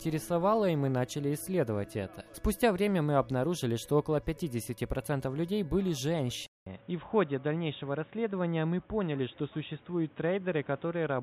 заинтересовало, и мы начали исследовать это. Спустя время мы обнаружили, что около 50% людей людей были женщины. И в ходе дальнейшего расследования мы поняли, что существуют трейдеры, которые